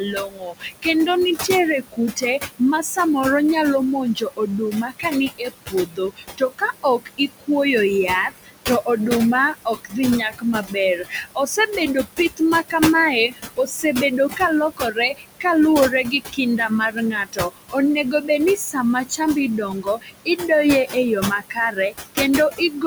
malong'o. Kendo nitiere kute ma samoro nyalo monjo oduma kani e puodho. To ka ok ikuoyo yath, to oduma ok dhi nyak maber. Osebedo pith ma kamae, osebedo ka lokore ka luwore gi kinda mar ng'ato. Onegobedni sama chambi dongo, idoye e yo makare, kendo